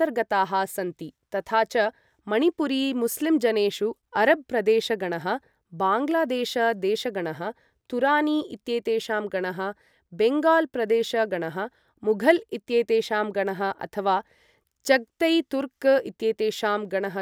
अन्तर्गताः सन्ति तथा च मणिपुरी मुस्लिं जनेषु अरब् प्रदेश गणः, बाङ्ग्लादेश् देश गणः, तुरानी इत्येतेषां गणः, बेङ्गाल् प्रदेश गणः, मुघल् इत्येतेषां गणः अथवा चग्तै तुर्क् इत्येतेषां गणः